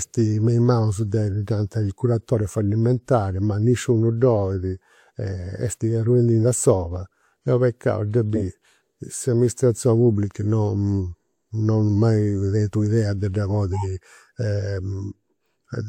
Est me i' manus de, ddi nant il curatore fallimentare, ma niscunu dd'olit, est arruendindi a sola. Est u' peccau a dda biri. S'amministrazioni publica non non at mai tentu idea de dda podi